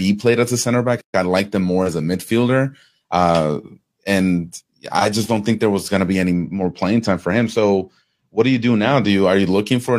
played as a center back. I like them more as a midfielder. Uh, and I just don't think there was going to be any more playing time for him. So what do you do now? Do you are you looking for